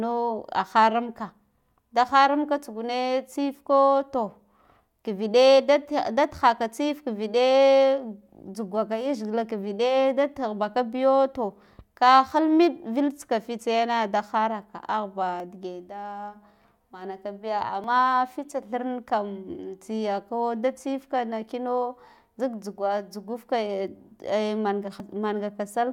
a kha rarka da kharan tsugune da tsif ko to kiviɗe da. da khaka tsif ƙivi ɗe tsugoka yajgila ɓiviɗe da tughgaka biyo to ka khilmiɗ gultsika fitsi yane de ghara ka ave dige da manaka biya amma fitsa thirna kam intsiyako de tsifkana kino zik zugwa zugwuf ke manga kha mangaka sallah